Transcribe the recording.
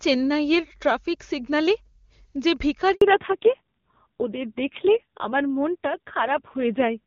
চেন্নাইয়ের ট্র্যাফিক সিগন্যালে যে ভিখারিরা থাকে ওদের দেখলে আমার মনটা খারাপ হয়ে যায়।